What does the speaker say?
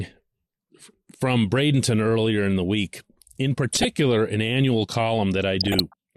f- from Bradenton earlier in the week. In particular, an annual column that I do